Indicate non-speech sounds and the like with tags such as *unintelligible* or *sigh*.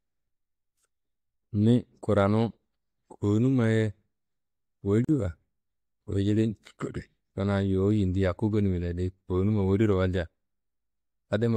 Ni kuranun kowunummaye woriwa. *unintelligible* Kuna yowu yindi yakku gonimina yedi kowunumma woriro walja adi